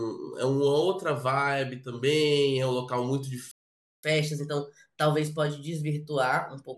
um, é uma outra vibe também. É um local muito de festas, então talvez pode desvirtuar um